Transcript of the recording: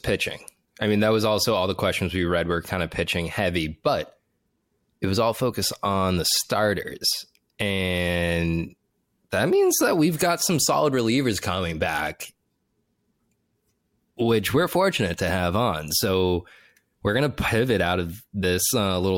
pitching. I mean, that was also all the questions we read were kind of pitching heavy, but it was all focused on the starters. And that means that we've got some solid relievers coming back which we're fortunate to have on. So we're going to pivot out of this uh, little